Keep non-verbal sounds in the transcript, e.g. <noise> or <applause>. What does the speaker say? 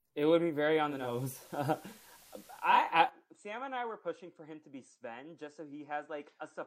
It would be very on the nose. <laughs> I, I Sam and I were pushing for him to be Sven just so he has like a